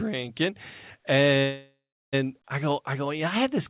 drinking. And I go, I go, yeah, I had this